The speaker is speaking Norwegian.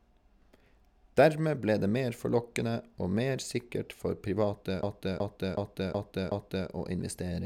Dermed ble det mer forlokkende og mer sikkert for private å investere